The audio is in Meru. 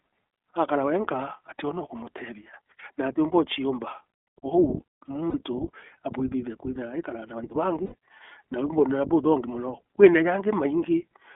atiumba uchiumba kwou muuntu abuirite kwithira aikaraa na antu bangi na bou buonere buthongi momo kwina jaangi maingi